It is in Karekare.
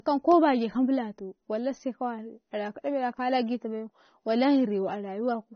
kam ko bagekam mbulatum wallahi se ka walukau kada ka ɗafe da kala gidabai wallahi rewau a rayuwa